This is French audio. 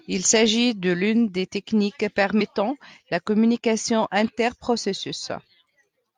Il s'agit de l'une des techniques permettant la communication inter-processus.